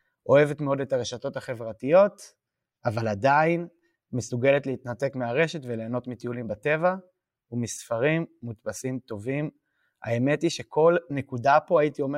אוהבת מאוד את הרשתות החברתיות, אבל עדיין מסוגלת להתנתק מהרשת וליהנות מטיולים בטבע ומספרים מודפסים טובים האמת היא שכל נקודה פה הייתי אומר